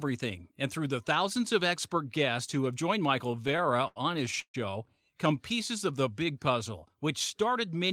everything, and through the thousands of expert guests who have joined Michael Vera on his show, come pieces of the big puzzle, which started many